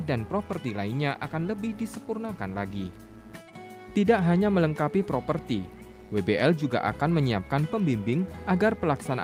dan properti lainnya akan lebih disempurnakan lagi. Tidak hanya melengkapi properti, WBL juga akan menyiapkan pembimbing agar pelaksanaan